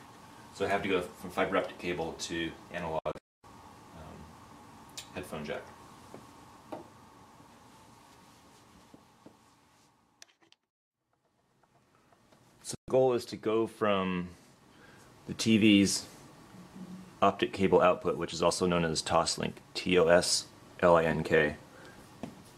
so I have to go from fiber optic cable to analog um, headphone jack. so goal is to go from the TV's optic cable output, which is also known as Toslink, T-O-S-L-I-N-K.